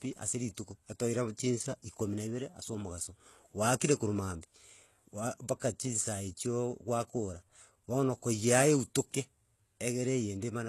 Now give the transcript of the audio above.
pi, ase rituko, atoira chinsa ikomi na ibere ase omogaso. Gwaakire korwa mambia, wa baka chinsa echio gwakora, bono koyea eutoke, egere eyende emane